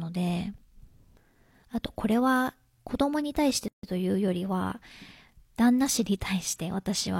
ので、あとこれは子供に対してというよりは、旦那氏に対して私